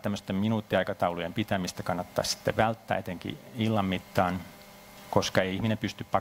Tämmöisten minuuttiaikataulujen pitämistä kannattaa sitten välttää etenkin illan mittaan, koska ei ihminen pysty